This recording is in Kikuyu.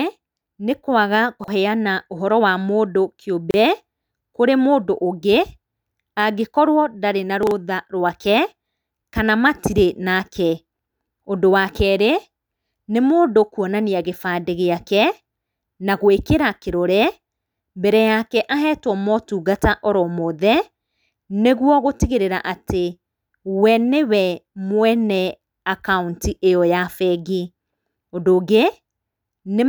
nĩ kwaga kũheana ũhoro wa mũndũ kĩũmbe kũrĩ mũndũ ũngĩ, angĩkorwo ndarĩ na rũtha rwake kana matirĩ nake. Ũndũ wa kerĩ, nĩ mũndũ kuonania gĩbandĩ gĩake, na gũĩkĩra kĩrore, mbere yake ahetwo motungata o mothe, nĩ guo gũtigĩrĩra ati we nĩwe mwene akaunti ĩyo ya bengi. Ũndũ ũngĩ, nĩ